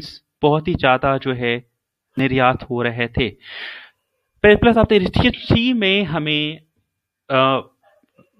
बहुत ही ज़्यादा जो है निर्यात हो रहे थे प्लस आप सी में हमें